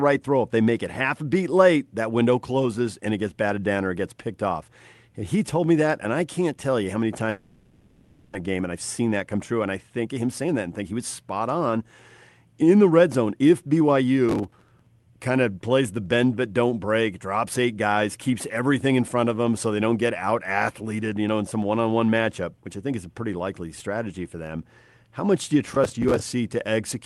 right throw, if they make it half a beat late, that window closes and it gets batted down or it gets picked off. And He told me that, and I can't tell you how many times a game and I've seen that come true. And I think him saying that and think he was spot on in the red zone. If BYU kind of plays the bend but don't break, drops eight guys, keeps everything in front of them so they don't get out athleted, you know, in some one on one matchup, which I think is a pretty likely strategy for them. How much do you trust USC to execute